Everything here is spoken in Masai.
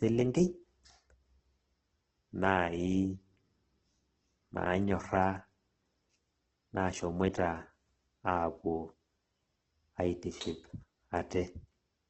eselenkei, nai nanyorra nashomoita apuo aitiship ate.